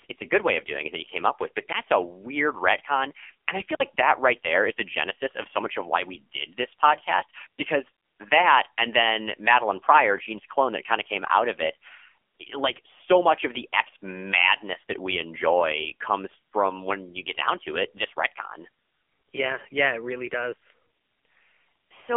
it's a good way of doing it that he came up with, but that's a weird retcon. And I feel like that right there is the genesis of so much of why we did this podcast, because that and then Madelyne Pryor, Jean's clone that kind of came out of it, like so much of the X madness that we enjoy comes from when you get down to it, this retcon. Yeah, yeah, it really does. So